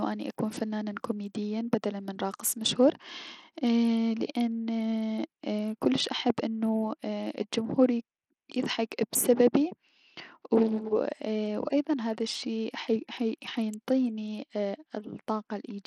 انو اني اكون فنانا كوميديا بدلا من راقص مشهور ايي- لأن كلش احب انو الجمهور يكون يضحك بسببي ايي و- و ايضا هذا الشي ح ح حينطيني الطاقة